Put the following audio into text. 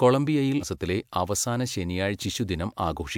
കൊളംബിയയിൽ മാസത്തിലെ അവസാന ശനിയാഴ്ചയാണ് ശിശുദിനം ആഘോഷിക്കുന്നത്.